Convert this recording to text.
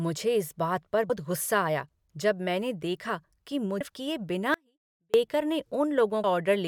मुझे इस बात पर बहुत गुस्सा आया जब मैंने देखा कि मुझे किए बिना बेकर ने उन लोगों ऑर्डर ले